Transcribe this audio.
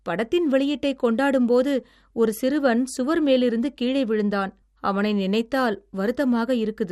படத்தின் வெளியீட்டைக் கொண்டாடும்போது ஒரு சிறுவன் சுவர் மேலிருந்து கீழே விழுந்தான். அவனை நினைத்தால் வருத்தமாக இருக்குது.